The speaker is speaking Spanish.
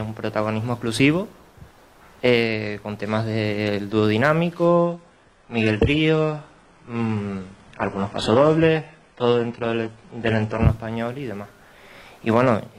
un protagonismo exclusivo, eh, con temas del dúo dinámico, Miguel Ríos, mm, algunos pasodobles, todo dentro del, entorno español y demás. Y bueno,